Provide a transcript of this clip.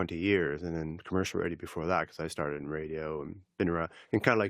twenty years, and then commercial radio before that because I started in radio and been around and kind of like